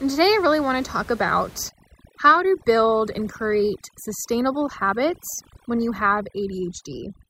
And today, I really want to talk about how to build and create sustainable habits when you have ADHD.